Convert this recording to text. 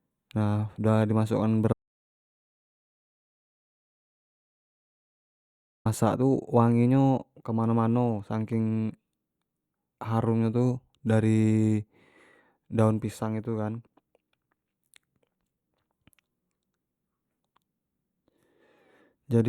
nah sudah di masuk an beras masak tu wangi nyo kemano-mano, sangking harum nyo tu dari daun pisang tu kan jadi